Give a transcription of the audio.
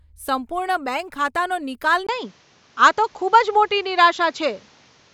સંપૂર્ણ બેંક ખાતાનો નિકાલ નહીં! આ તો ખૂબ મોટી નિરાશા છે.